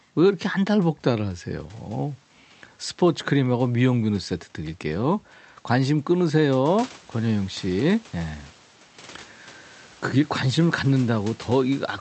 왜 이렇게 한 달 복달을 하세요? 스포츠 크림하고 미용 비누 세트 드릴게요. 관심 끊으세요. 권효영 씨. 예. 그게 관심을 갖는다고 더